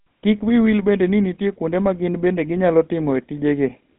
Kik wiyi wil bende ni nitie kuonde ma gin bende ginyalo timoe tijegi.